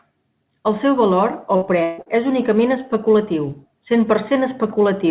El seu valor o preu és únicament especulatiu, cent per cent especulatiu,